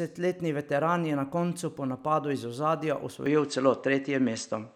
veteran je na koncu po napadu iz ozadja osvojil celo tretje mesto.